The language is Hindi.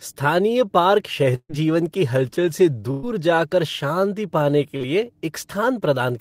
स्थानीय पार्क शहरी जीवन की हलचल से दूर जा कर शांति पाने के लिए एक स्थान प्रदान